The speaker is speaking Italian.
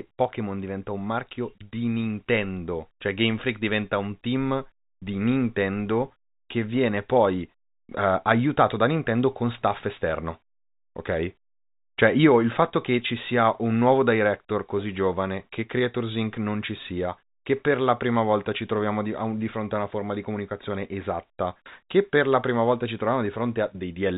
e Pokémon diventa un marchio di Nintendo. Cioè Game Freak diventa un team di Nintendo che viene poi uh, aiutato da Nintendo con staff esterno. Ok? Cioè, io il fatto che ci sia un nuovo director così giovane, che Creators Inc. non ci sia, che per la prima volta ci troviamo di, un, di, fronte a una forma di comunicazione esatta, che per la prima volta ci troviamo di fronte a dei